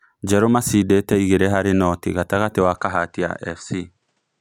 Njeru macindĩte igirĩ harĩ nũti gatagatĩ wa Kahatia Fc